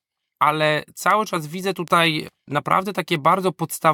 ale cały czas widzę tutaj naprawdę takie bardzo